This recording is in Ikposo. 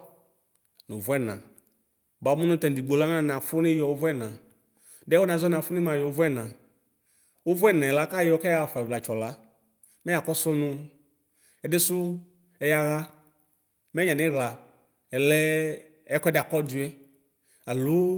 nʋ ʋvʋ ɛna bʋa mʋ nɔtaba anidigbo la mɛ nafʋ niyɔ ʋvʋ ɛna dɛ kʋ nafʋ nʋ niyɛ ʋvʋɛna ʋvʋɛnɛ la kayɔ kɛyaxafa ɛvlatsɔ la mɛ yakɔsʋ nʋ ɛdisʋ ɛyaxa mɛ yanixla ɛlɛ ɛkʋɛdi akɔ dʋɛ alo